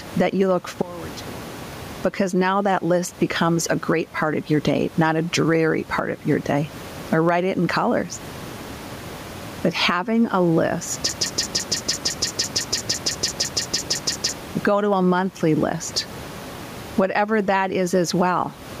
that you look forward to because now that list becomes a great part of your day, not a dreary part of your day. Or write it in colors. But having a list go to a monthly list whatever that is as well